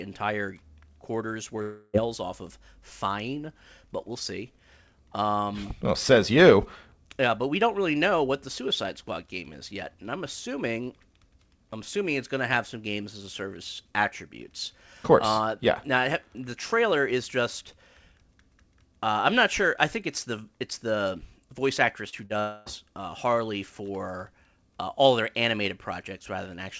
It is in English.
entire quarter's worth sales off of fine, but we'll see. Um, well, says you. Yeah, but we don't really know what the Suicide Squad game is yet, and I'm assuming I'm assuming it's going to have some games as a service attributes. Of course. Uh, yeah. Now the trailer is just. Uh, I'm not sure. I think it's the it's the voice actress who does uh, Harley for uh, all their animated projects, rather than actually